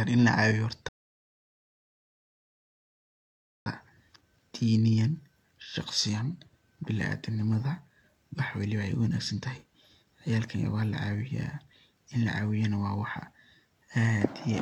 yar in lacawiyo horta diniyan, shaqsiyan, biniadam nimadha wax waliba wey uwanagsantahay, ciyalka yar walacawiya in lacawiyana wa wax an aad